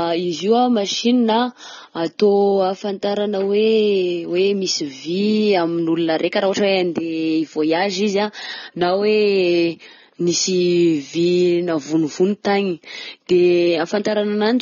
izy io anh machine anh atao ahafantarana hoe hoe misy vy amin'olona raika raha ohatra hoe andeha hi-voyage izy anh na hoe nisy vy navonivony tagny, de ahafantarana ananjy